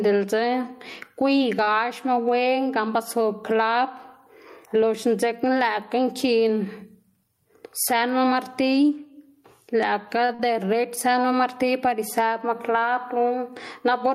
diꞌltse gwiy gaxma wen gan zob klab loxna dzekna lëꞌkga nkiꞌn sënma martiy lëꞌkga derech sënma martiy par isëꞌbma klab lo nap or